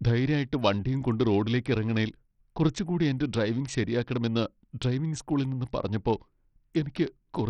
ധൈര്യായിട്ട് വണ്ടിയും കൊണ്ട് റോഡിലേക്കിറങ്ങണേൽ കുറച്ച് കൂടി എന്റെ ഡ്രൈവിംഗ് ശരിയാക്കണമെന്ന് ഡ്രൈവിംഗ് സ്കൂളിൽ നിന്ന് പറഞ്ഞപ്പോ എനിക്ക്